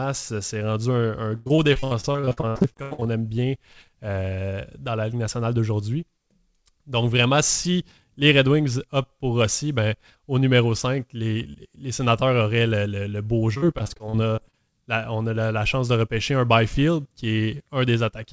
masse, c'est rendu un, gros défenseur offensif comme on aime bien euh, dans la Ligue nationale d'aujourd'hui. Donc vraiment, si les Red Wings optent pour Rossi, ben, au numéro 5, les, sénateurs auraient le, beau jeu parce qu'on a, la, on a chance de repêcher un Byfield, qui est un des attaquants